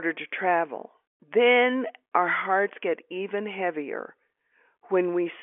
to travel. Then our hearts get even heavier when we